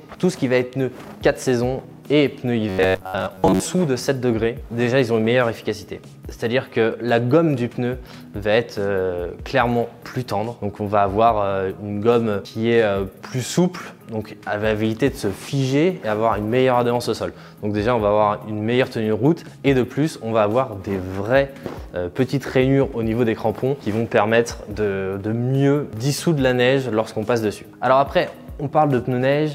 Tout ce qui va être pneu 4 saisons et pneus hiver en dessous de 7 degrés, déjà ils ont une meilleure efficacité. C'est-à-dire que la gomme du pneu va être euh, clairement plus tendre. Donc on va avoir euh, une gomme qui est euh, plus souple, donc elle va éviter de se figer et avoir une meilleure adhérence au sol. Donc déjà on va avoir une meilleure tenue de route et de plus on va avoir des vraies petites rainures au niveau des crampons qui vont permettre de, de mieux dissoudre la neige lorsqu'on passe dessus. Alors après on parle de pneus neige,